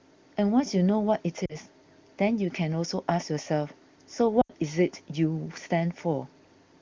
and once you know what it is then you can also ask yourself so what is it you stand for